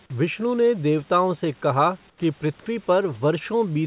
विष्णु ने देवताओं से कहा कि पृथ्वी पर वर्षों बीत